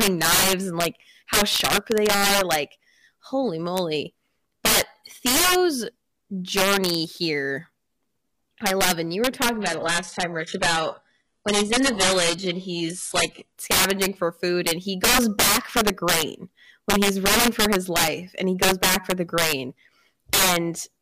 knives and like how sharp they are. Like holy moly. But Theo's journey here, I love. And you were talking about it last time, Rich, about when he's in the village and he's like scavenging for food and he goes back for the grain when he's running for his life and he goes back for the grain. And